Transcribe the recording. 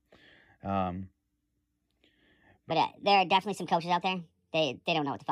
um, but uh, there are definitely some coaches out there they they don't know what the